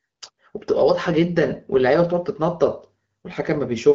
وبتبقى واضحه جدا واللعيبه بتقعد تتنطط والحكم ما بيشوفش